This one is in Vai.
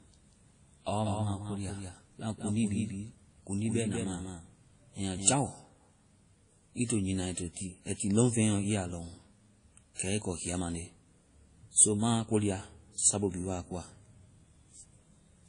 A wa ma, maa ko lia. Bɛma kundii bi, kundii bɛna ma. Ɛŋ a jao. Ii to nyiina ai to ti-lɔŋfeŋ lɔŋ. Kɛ a ii kɔ kia mande. so maa ko lia sabu bi wa koa.